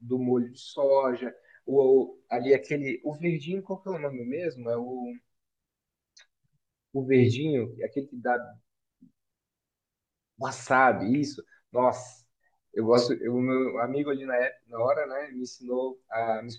do molho de soja, o, ali aquele... O verdinho, qual que é o nome mesmo? É o, o verdinho, aquele que dá Wasabi, isso. Nossa, eu gosto. eu- O meu amigo ali na, época, na hora, né, me ensinou a